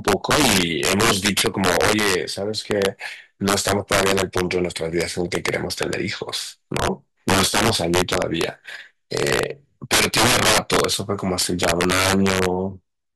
poco y hemos dicho como, oye, ¿sabes qué? No estamos todavía en el punto de nuestras vidas en que queremos tener hijos, ¿no? No estamos allí todavía. Eh, pero tiene rato, eso fue como hace ya un año,